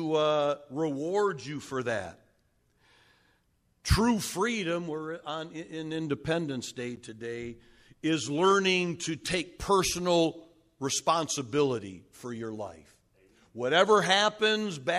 uh, reward you for that. True freedom, we're on in Independence Day today, is learning to take personal responsibility for your life. Whatever happens, bad